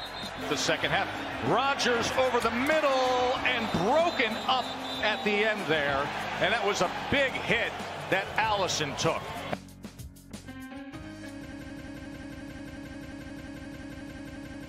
The second half. Rodgers over the middle and broken up at the end there. And that was a big hit that Allison took.